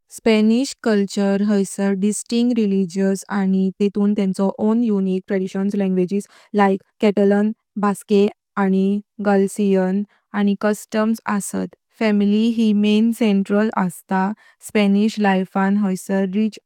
स्पॅनिश संस्कृति हैसर distinct regions, आणि तेतून तेंचो स्वतःचो आगळो संस्कार, भाषापण (उदाहरणार्थ कॅटलान, बास्क, आणि गॅलिशियन), आणि प्रथापण आसात। फॅमिली ही मुख्य केंद्री अस्ते स्पॅनिश जीवनाचेर, हैसर